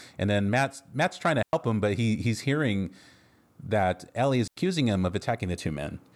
and then Matt's Matt's trying to help him, but he he's hearing that Ellie is accusing him of attacking the two men,